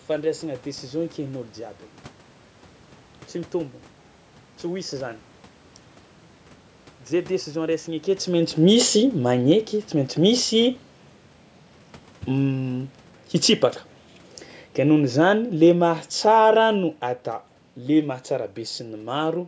Fandraisana décision eken'ôlo jiaby io tsy mitombono, tsy ho hisy zany, zay décision raisiny ake tsy maintsy misy magnaiky, tsy maintsy misy hitsipaka ke nohon'izany le mahatsara no ata le mahatsara besinimaro